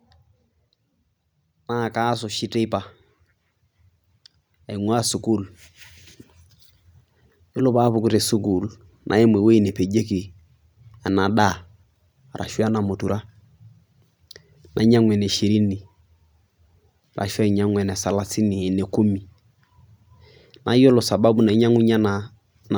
naake aas oshi teipa aing'ua sukul. Yiolo ore paapuku te sukul naa kaimu ewueji napejieki ena daa arashu ena mutura. Nainyang'u ene shirini arashu ainyang'u ene salasini, ene kumi. Naa iyiolo sababu nainyang'unye ena